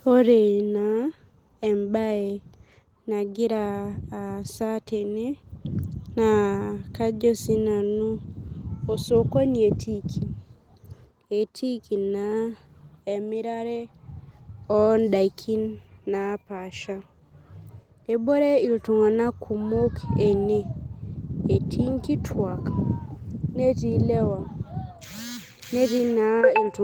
Ore na embae nagira aasa tene na kajo sinanu osokoni etiiki etiiki na emirare ondakin napaasha ebore ltunganak kumok ene etii nkituak netii ilewa netii